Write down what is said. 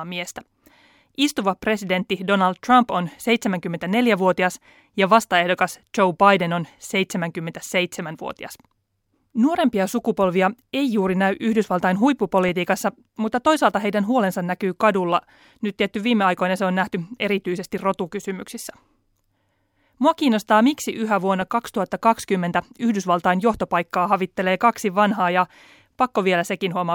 miestä. Istuva presidentti Donald Trump on 74-vuotias ja vastaehdokas Joe Biden on 77-vuotias. Nuorempia sukupolvia ei juuri näy Yhdysvaltain huippupolitiikassa, mutta toisaalta heidän huolensa näkyy kadulla. Nyt tietty viime aikoina se on nähty erityisesti rotukysymyksissä. Mua kiinnostaa, miksi yhä vuonna 2020 Yhdysvaltain johtopaikkaa havittelee kaksi vanhaa ja pakko vielä sekin